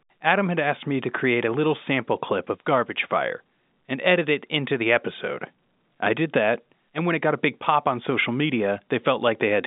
Adam had asked me to create a little sample clip of Garbage Fyre and edit it into the episode. I did that, and when it got a big pop on social media, they felt like they had to